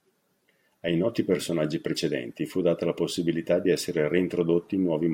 Ai noti personaggi precedenti fu data la possibilità di essere reintrodotti in nuovi